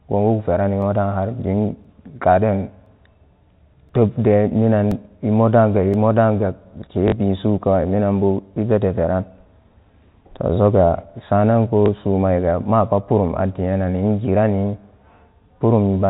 gon wag verani modan har dim kaden tepde minan emodaga emodaga kebi sukawai minanbu ebede veran tozoga sanan ko sumaiga mapa purum atti nyenani ingiranni purum ba